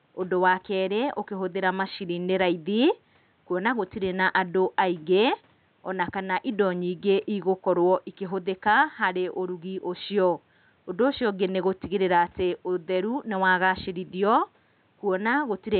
Ũndũ wa kerĩ ũkĩhũthĩra macini nĩ raithi kuona atĩ gũtirĩ na andũ aingĩ ona kana indo nyingĩ igũkorwo ikĩhũthĩka harĩ ũrugi ũcio. Ũndũ ũcio ũngĩ nĩ gũtigĩrĩra atĩ ũtherũ nĩ wagacĩrithio kuona atĩ gũtirĩ